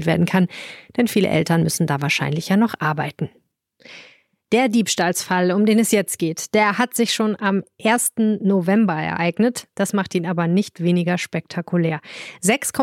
werden kann. Denn viele Eltern müssen da wahrscheinlich ja noch arbeiten. Der Diebstahlsfall, um den es jetzt geht, der hat sich schon am 1. November ereignet. Das macht ihn aber nicht weniger spektakulär.